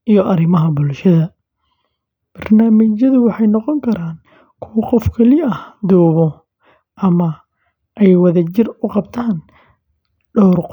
iyo arrimaha bulshada. Barnaamijyadu waxay noqon karaan kuwo qof keli ah duubo ama ay wadajir u qabtaan dhowr